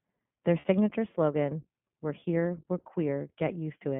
Their signature slogan, We're here, we're queer, get used to